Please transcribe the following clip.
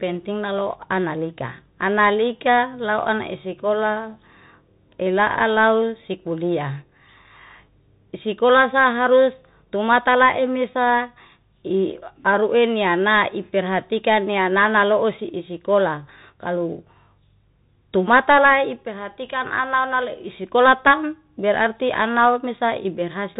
epenting nalo analika, analika lau ana isikola elaa lau sikulia. Isikola sa harus tumata lae mesa i aruenya na naperhatikan ni ana-ana loo si isikola kalu tumata lae i perhatikan ana-ana le isikola tam berarti anau mesa iberhasil